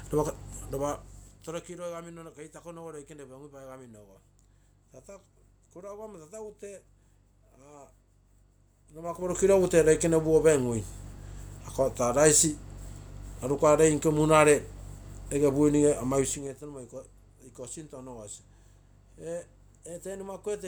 lopa torekiro oigaminogo. Keitakonogo amo tata tee numoaku porukiro egu tee roikene upugu opengui, ako taa rice arukarei nke munare ege buinige ama using etoromoi iko sinto onogoi ee tee mumakuge tee